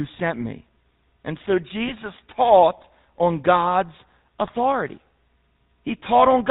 sent me. And so Jesus taught on God's authority. He taught on